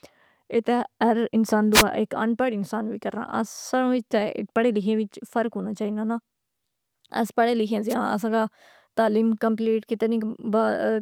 اے تہ ہر انسان دوا ایک انپڑھ انسان وی کرنا، اساں ویچ تہ پڑھے لکھے ویچ فرق ہونا چائنا نا۔ اس پڑھے لکھیے سیاں، اساں کا تعلیم کمپلیٹ